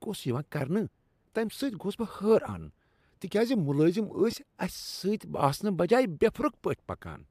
اوس یوان کرنہٕ تمہ سۭتۍ گوس بہٕ حیران تکیازِ ملٲزم ٲسۍ اسہِ سۭتۍ آسنہٕ بجاے بے پھرُک پٲٹھی پکان۔